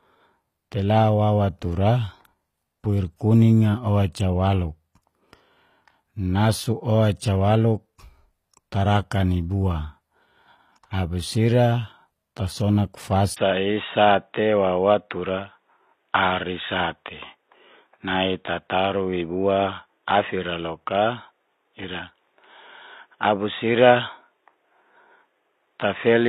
Kela wawa tura puir kuning a oca waluk, nasu oca waluk, karakan i bua abis ira tasonak fasa i sate wawa tura ar i sate nai tataru i bua afira loka ira abus ira tafelis